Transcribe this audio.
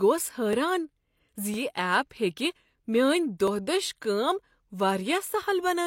گوس حیران ز یہ ایپ ہیکہ میٲنۍ دۄہ دش کٲم واریاہ سہل